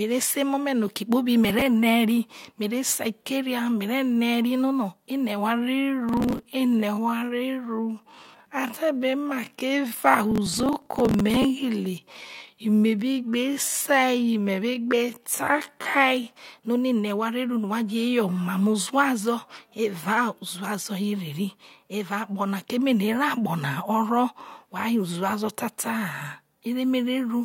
ene uho re ru no wa je yere omamo̱ uzazo evao akpo na keme mereru